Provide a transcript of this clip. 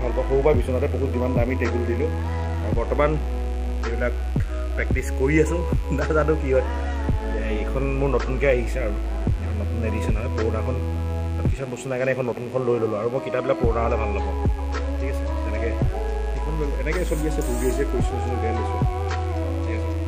ভাল পাওঁ সৰু পৰা বিচনাতে বহুত যিমান দামী টেবুল দিলোঁ আৰু বৰ্তমান এইবিলাক প্ৰেক্টিচ কৰি আছোঁ নাজানো কি হয় এইখন মোৰ নতুনকৈ আহিছে আৰু এখন নতুন এডিশ্যন হয় পুৰণাখন কিছুমান বস্তু নাই কাৰণে এখন নতুনখন লৈ ল'লোঁ আৰু মই কিতাপবিলাক পুৰণা হ'লে ভাল নাপাওঁ ঠিক আছে তেনেকৈ এইখন লৈ এনেকৈ চলি আছে বুজি আছে কৈছোঁ কৈছোঁ জ্ঞান দিছোঁ ঠিক আছে